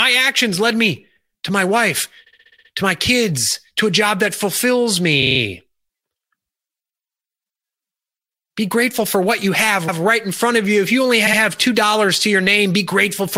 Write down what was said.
my actions led me to my wife, to my kids, to a job that fulfills me. Be grateful for what you have right in front of you. If you only have $2 to your name, be grateful for